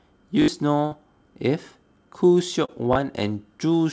Yusnor Ef Khoo Seok Wan and Zhu